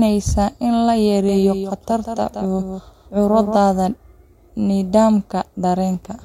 caawinaysaa in la yareeyo khatarta cudurrada nidaamka dareenka.